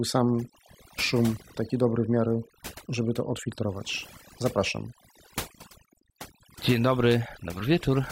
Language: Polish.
sam szum, taki dobry w miarę, żeby to odfiltrować. Zapraszam. Dzień dobry, dobry wieczór,